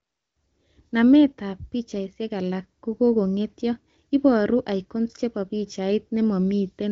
Nametab pichaishek alak kokokongetiyo, ibaru icons chebo pichait nemamiten